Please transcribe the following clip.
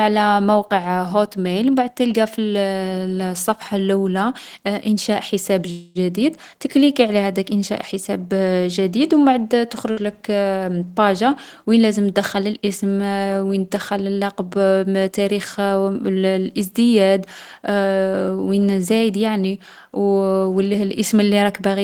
على موقع هوت ميل وبعد تلقى في الصفحة اللولة، إنشاء حساب جديد. تكليكي على هذاك إنشاء حساب جديد وبعد تخرج لك باجة وين لازم تدخل الاسم وين تدخل اللقب تاريخ الازدياد وين زيد يعني والاسم اللي راك باغي